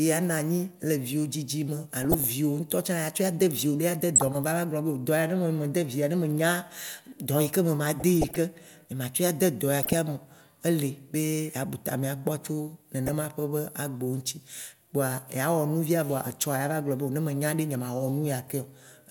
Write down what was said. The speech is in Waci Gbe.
yea nanyi le viwò dzidzi me, alo viwò ŋtɔtsã, ya tsɔe ade viwò ɖe ade dɔme vɔ ava gblɔ be dɔya ne me medo viya ne menya, dɔ yi ke me made yi ke, nye matsɔe ade dɔ ya kea me o. Eli be abu tame akpɔ tso nenema ba gbe wò ŋti. Kpoa ya wɔ nu via vɔa etsɔ ya va gblɔ be, ne ɖe me nyae ɖe, nye mawɔ nu ya akea o.